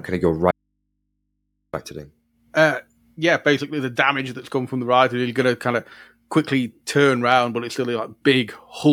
kind of your right like to do? Uh, yeah, basically the damage that's come from the rider. He's going to kind of quickly turn round, but it's still like big